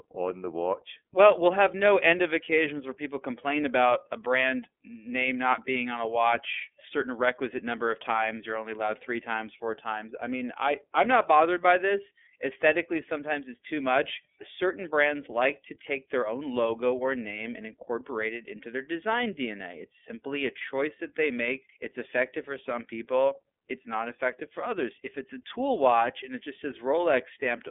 on the watch well we'll have no end of occasions where people complain about a brand name not being on a watch certain requisite number of times you're only allowed three times four times. I mean, I I'm not bothered by this. Aesthetically, sometimes it's too much. Certain brands like to take their own logo or name and incorporate it into their design DNA. It's simply a choice that they make. It's effective for some people. It's not effective for others. If it's a tool watch and it just says Rolex stamped